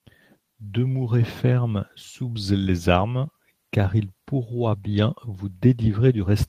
Demourez ferme soubz les armes, car il pourroyt bien vous deslivrer du restant.